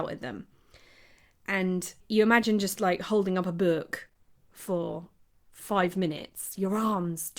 out at them. And you imagine just like holding up a book for five minutes, your arms